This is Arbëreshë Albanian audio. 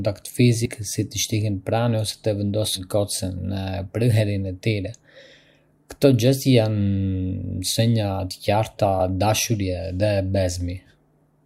kontakt fizik, si të shtrihen pranë ose të vendosin kocën në prehërin e tyre. Këto gjeste janë shenja të qarta dashurie dhe besimi.